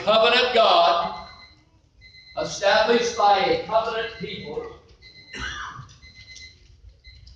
covenant God established by a covenant people.